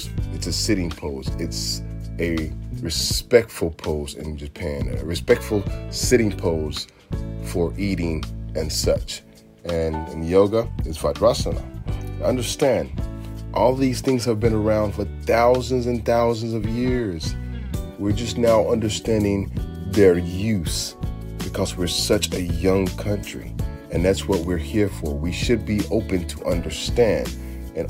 It's a sitting pose. It's a respectful pose in Japan, a respectful sitting pose for eating and such. And in yoga, it's Vajrasana. Understand all these things have been around for thousands and thousands of years. We're just now understanding their use because we're such a young country. And that's what we're here for. We should be open to understand and